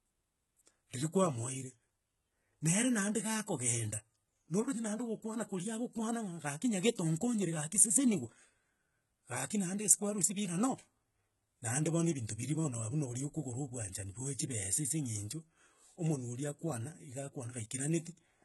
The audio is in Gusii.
Riria kwamoire, nere naende gakongenda, noroche naende ogokwana koria agokwana ng'a gaki nyagete onkonyire gaki seseniwa, gaki naende ase kwarusia birane oo, naende bono ebinto biria bono abwo norio okogora obwanchani bwa echibese ase eng'encho omonwe oria akwana, iga akwana gaikareneti